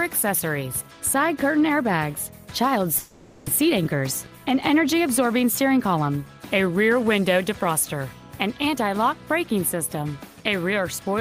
accessories, side curtain airbags, child seat anchors, an energy absorbing steering column, a rear window defroster, an anti-lock braking system, a rear spoiler,